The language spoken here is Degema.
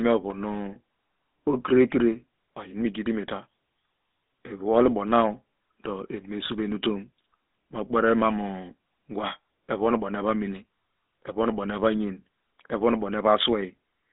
me ovu nu ekre ekre migidimita iwolbona do eni me surenutom okperme mamu ngwa evo nu bona evamene evo nu bona evo ngan evon bona eva awey